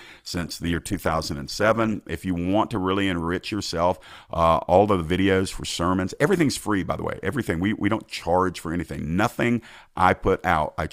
since the year 2007. If you want to really enrich yourself, uh, all the videos for sermons, everything's free, by the way. Everything. We, we don't charge for anything. Nothing I put out, I